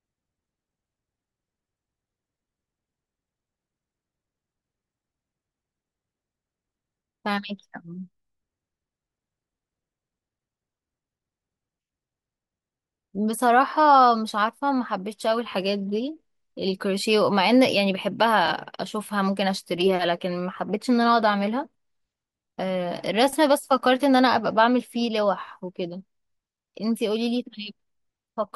فاهمك بصراحة مش عارفة ما حبيتش أوي الحاجات دي الكروشيه مع ان يعني بحبها اشوفها ممكن اشتريها لكن ما حبيتش ان انا اقعد اعملها آه، الرسم بس فكرت ان انا ابقى بعمل فيه لوح وكده انتي قولي لي طيب